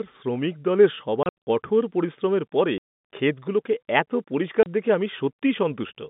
শ্রমিক দলের সবার কঠোর পরিশ্রমের পরে ক্ষেতগুলোকে এত পরিষ্কার দেখে আমি সত্যিই সন্তুষ্ট।